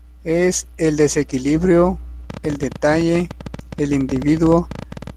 Es el desequilibrio, el detalle, el individuo,